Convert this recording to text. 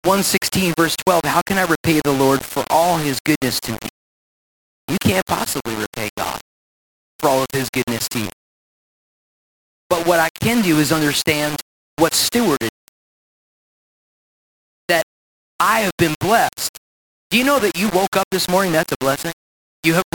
116, verse 12. How can I repay the Lord for all his goodness to me? You can't possibly repay God for all of his goodness to you. But what I can do is understand what stewarded me. That I have been blessed. Do you know that you woke up this morning? That's a blessing. You have